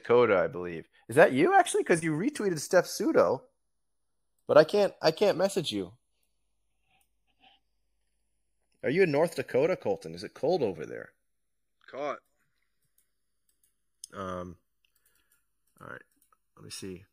Dakota, I believe. Is that you actually? Because you retweeted Steph Pseudo, but I can't I can't message you. Are you in North Dakota, Colton? Is it cold over there? Caught. Um. All right. Let me see.